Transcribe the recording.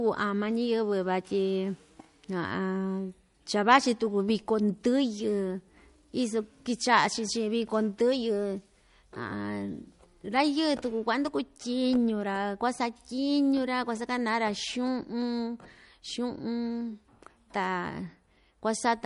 tuku ama ñiyɨvɨ vatyi cha vachi tuku viko ndɨyɨ iso kɨchaꞌa‑chi chiin viko ndɨyɨ rayɨɨ tuku kuanduku tyiñu‑ra kua‑satyiñu‑ra kua‑sakana‑ra xuꞌun xuꞌun ta kuasata‑ra